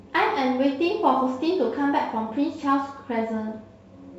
I am waiting for Hosteen to come back from Prince Charles Crescent